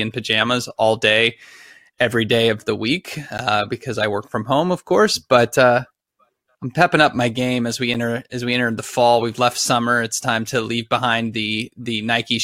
in pajamas all day every day of the week uh, because I work from home of course, but uh, I'm pepping up my game as we enter as we enter the fall. We've left summer. It's time to leave behind the the Nike